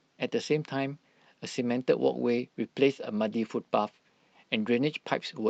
at the same time A cemented walkway replaced A muddy footpath and drainage pipes were